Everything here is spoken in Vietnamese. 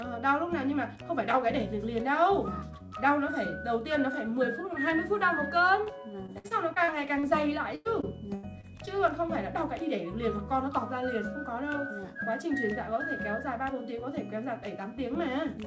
Ờ, đau lúc nào nhưng mà không phải đau cái để được liền đâu Đau nó phải, đầu tiên nó phải 10 phút, 20 phút đau một cơn dạ. Thế sau nó càng ngày càng dày lại chứ dạ. Chứ còn không phải là đau cái đi để được liền và con nó tọt ra liền, không có đâu dạ. Quá trình truyền dạ có thể kéo dài ba bốn tiếng, có thể kéo dài 7 tám tiếng mà